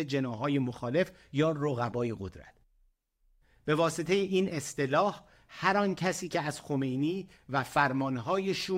جناهای مخالف یا رقبای قدرت به واسطه این اصطلاح هر آن کسی که از خمینی و فرمانهای شومش